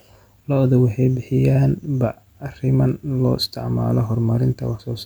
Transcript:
Lo'du waxay bixiyaan bacrimin loo isticmaalo horumarinta wax soo